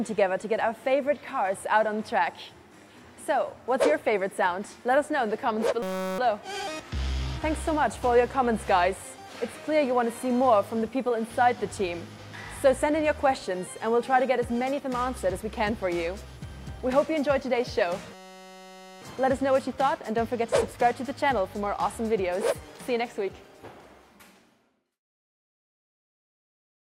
together to get our favorite cars out on the track. So, what's your favorite sound? Let us know in the comments below. Thanks so much for all your comments, guys. It's clear you want to see more from the people inside the team. So send in your questions and we'll try to get as many of them answered as we can for you. We hope you enjoyed today's show. Let us know what you thought and don't forget to subscribe to the channel for more awesome videos. See you next week.